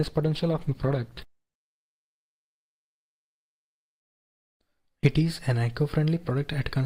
potential of my product. It is an eco-friendly product at